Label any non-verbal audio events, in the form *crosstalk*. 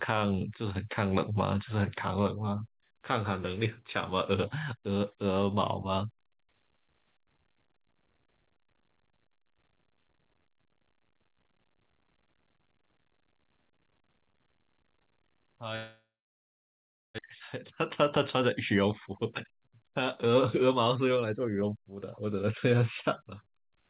抗，就是很抗冷吗？就是很抗冷吗？抗寒能力很强吗？鹅鹅鹅毛吗？它*laughs* 它它它 *laughs* 穿着羽绒服，它鹅鹅毛是用来做羽绒服的，我只能这样想。